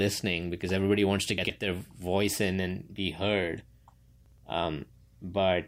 listening because everybody wants to get their voice in and be heard. Um, but